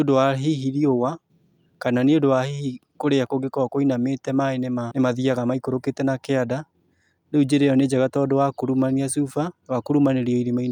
nĩundũ wa hihi riũa kana nĩũndũ wa hihi kũrĩa kũngĩkorwo kũinamĩte maaĩ nĩ mathiaga maikũrũkĩte na kĩanda. Riũ njĩra ĩyo nĩ njega tondũ wa kũrũmania cuba, wakurumania irima-ini